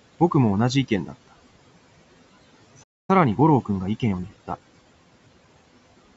僕も同じ意見だったさらに五郎君が意見を言った